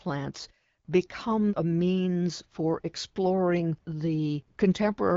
plants become a means for exploring the contemporary